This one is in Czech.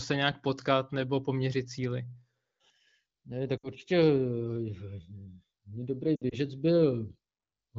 se nějak potkat nebo poměřit cíly? Ne, tak určitě eh, mě dobrý běžec byl